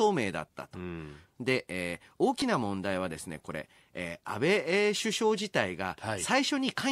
透明だったと。うん、で、えー、大きな問題はですね、これ、えー、安倍首相自体が最初に関